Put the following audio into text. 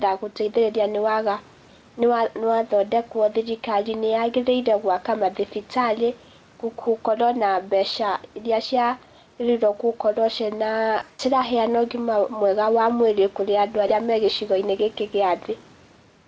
gũteithĩrĩria nĩ waga, nĩ wathondekwo, thirikari nĩ yagĩrĩire gwaka mathibitarĩ gũkorwo na mbeca iria ciagĩrĩire gũkorwo ciĩna, ciraheana ũgima mwega wa mwĩrĩ kũrĩ andũ arĩa me gĩcigo-inĩ gĩkĩ gĩa thĩ.